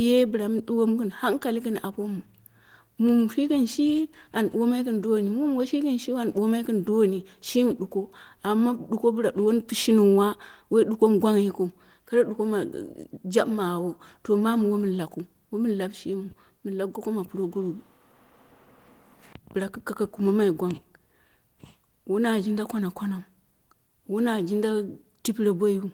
ye bla mi duwo mu gin hankali gin apomu. Mu mi shi gin shi an bomai gin duwoni, mu mi woshi gin shi an bomai gin duwoni shimi duko. Amma duko bla duwoni pishnuwa woi duko mi gwang yikiu ka re duko ma jabima awo to mamu womin lakul wo min lau shimi, min lau goko ma puroguru. Bla ku kake kumo mai gwang wona jinda kwan kwanau, wona jinda tipire